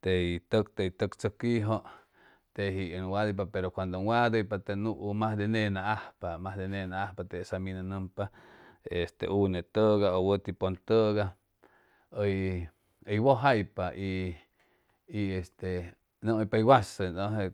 tej toc tej toc itsugu tej bng wadyopa pero cuando bng wadyopa te guu mas de enga gupa mas de enga gupa tesa ming gempa este oge togar b wad por tigot ej wesajpa tesa le yomoypa b waso entonces